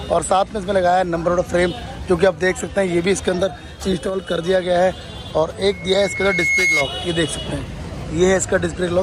और साथ में इसमें लगाया है नंबर ऑफ फ्रेम जो कि आप देख सकते हैं ये भी इसके अंदर इंस्टॉल कर दिया गया है और एक दिया है इसके अंदर डिस्प्ले लॉक ये देख सकते हैं ये है इसका डिस्प्ले लॉक